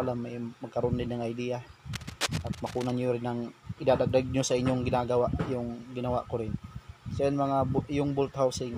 may magkaroon din ng idea at makunan nyo rin ng idadagdag nyo sa inyong ginagawa yung ginawa ko rin So yun mga yung bolt housing.